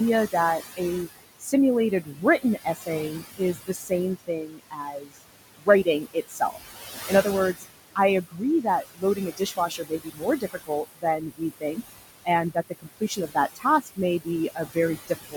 that a simulated written essay is the same thing as writing itself. In other words, I agree that loading a dishwasher may be more difficult than we think, and that the completion of that task may be a very difficult